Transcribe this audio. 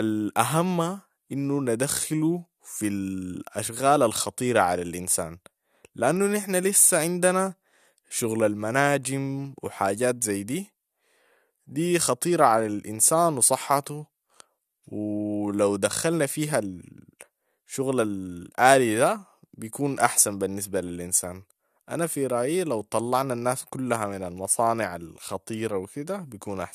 الاهم انو ندخلوا في الاشغال الخطيرة على الإنسان، لأنو نحن لسه عندنا شغل المناجم و حاجات زي دي، دي خطيرة على الإنسان و صحته و لو دخلنا فيها ال- شغل ال- آلي ده بيكون أحسن بالنسبة للإنسان، أنا في رأيي لو طلعنا الناس كلها من المصانع الخطيرة و كده بيكون